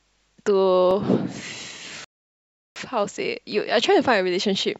to how say you I try to find a relationship